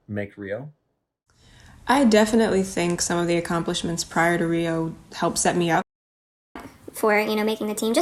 make rio i definitely think some of the accomplishments prior to rio helped set me up for you know making the team just